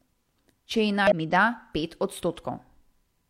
Če ji najdem mi da pet odstotkov.